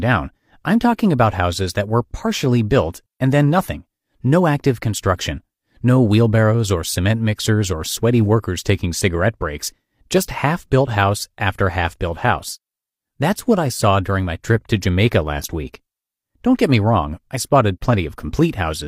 down. I'm talking about houses that were partially built and then nothing. No active construction. No wheelbarrows or cement mixers or sweaty workers taking cigarette breaks. Just half built house after half built house. That's what I saw during my trip to Jamaica last week. Don't get me wrong, I spotted plenty of complete houses